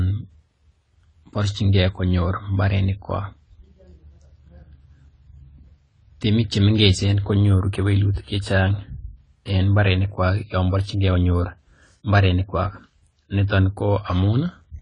borchingei konyor mbarenikwak? Temik che mengechen ko nyoru kewelutik che chang en mbarenikwak yon borchinge konyor mbarenikwak niton ko amun